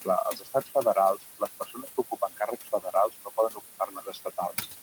als estats federals, les persones que ocupen càrrecs federals no poden ocupar-ne d'estatals.